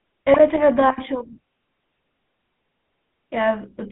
evet evet daha çok ya